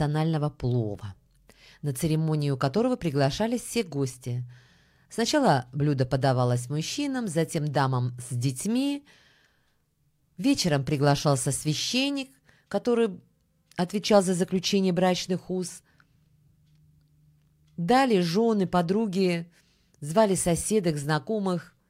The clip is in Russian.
национального плова, на церемонию которого приглашались все гости – Сначала блюдо подавалось мужчинам, затем дамам с детьми. Вечером приглашался священник, который отвечал за заключение брачных уз. Далее жены, подруги звали соседок, знакомых,